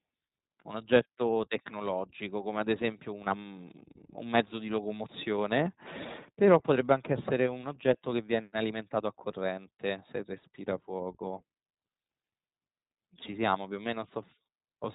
un oggetto tecnologico, come ad esempio una m- un mezzo di locomozione, però potrebbe anche essere un oggetto che viene alimentato a corrente, se respira fuoco. Ci siamo, più o meno sto, f- o